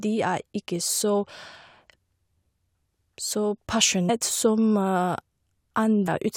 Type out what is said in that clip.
de er ikke så så pasjonert som andre